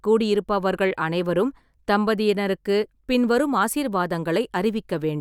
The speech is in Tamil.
கூடியிருப்பவர்கள் அனைவரும் தம்பதியினருக்கு பின்வரும் ஆசீர்வாதங்களை அறிவிக்க